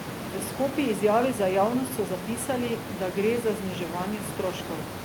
V skopi izjavi za javnost so zapisali, da gre za zniževanje stroškov.